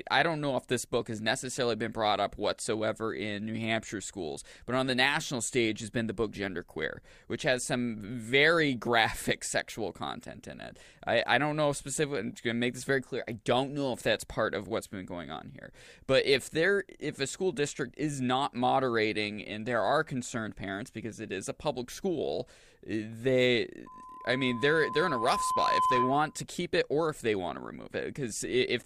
I don't know if this book has necessarily been brought up whatsoever in New Hampshire schools, but on the national stage has been the book Genderqueer, which has some very graphic sexual content in it. I, I don't know specifically. I'm going to make this very clear. I don't know if that's part of what's been going on here. But if there if a school district is not moderating and there are concerned parents because it is a public school. They I mean, they're they're in a rough spot if they want to keep it or if they want to remove it. Because if